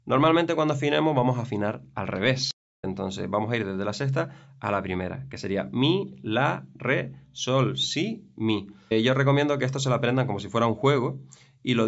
Normalmente cuando afinemos vamos a afinar al revés. Entonces vamos a ir desde la sexta a la primera, que sería mi, la, re, sol, si, mi. Eh, yo recomiendo que esto se lo aprendan como si fuera un juego y lo